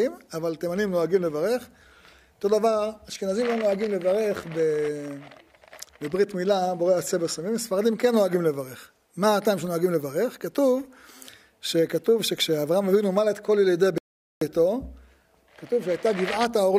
אבל תימנים נוהגים לברך. אותו דבר, אשכנזים לא נוהגים לברך ב... בברית מילה, בורא יעשה בסמים, ספרדים כן נוהגים לברך. מה הטעם שנוהגים לברך? כתוב, שכתוב שכשאברהם אבינו מל את כל ילידי ביתו, כתוב שהייתה גבעת